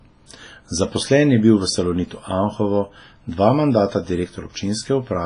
Zaposlen je bil v Salonitu Anhovo, dva mandata direktor občinske uprave